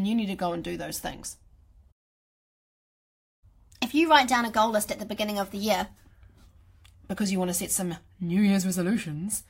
you need to go and do those things. If you write down a goal list at the beginning of the year because you want to set some New Year's resolutions,